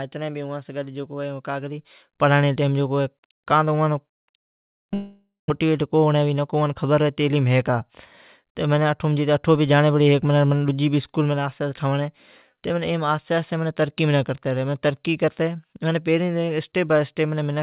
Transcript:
مائیترین بھی موٹٹی ویٹ کو ھوئیڑی ھئی۔ پڑھنڑی جی ٹئیم جکو ھی کو کری۔ نکو ائان خبر ھی تعلیم کا ھی۔ اٹھو جنڑی پڑی ، ڈجی بھی اسکول ٹھواڑی تی، آھستی منکھ ترقی کرتی رھی۔ منکھ ھیک غریب ھی اسٹیپ بائی